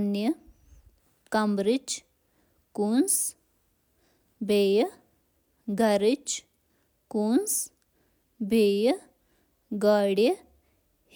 پٲٹھۍ میٲنۍ گرٕ تہٕ گاڑِ